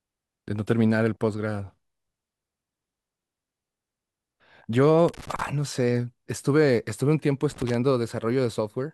de no terminar el posgrado. Yo, ah, no sé, estuve, estuve un tiempo estudiando desarrollo de software